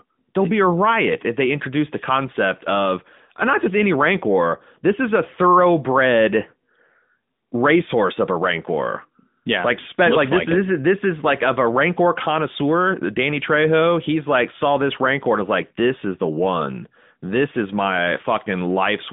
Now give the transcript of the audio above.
There'll be a riot if they introduce the concept of uh, not just any Rancor. This is a thoroughbred racehorse of a Rancor. Yeah, like spe- like this like is, this is this is like of a Rancor connoisseur, Danny Trejo. He's like saw this Rancor and is like, this is the one. This is my fucking life's